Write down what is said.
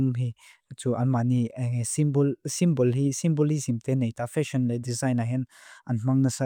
elegance and mystery. Amahi. Symbol. Symbolism ta. Fashion. Design.